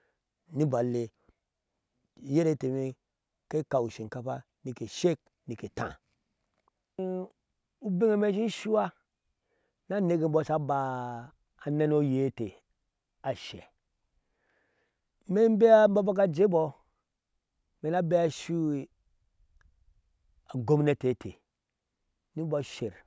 ni imboo ale. uyir ete nyom ke kaw ushinkafa mike shek nike etaa ubinye e imee shin shuwa ni aneke eimbɔɔ sha aba anene oye ete ashɛ, imee in bea imbɔɔ bik ajebo imee ni abema ashui ugomnati ete ni imboo asher